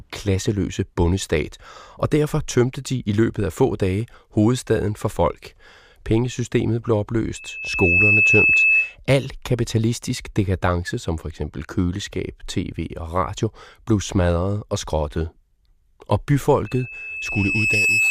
klasseløse bondestat, og derfor tømte de i løbet af få dage hovedstaden for folk. Pengesystemet blev opløst, skolerne tømt, al kapitalistisk dekadence som for eksempel køleskab, tv og radio blev smadret og skrottet. Og byfolket skulle uddannes